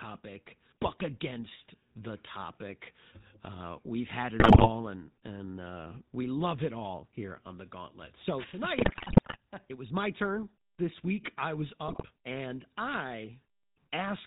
topic, buck against the topic. Uh, we've had it all, and and uh, we love it all here on The Gauntlet. So tonight. it was my turn this week I was up and I asked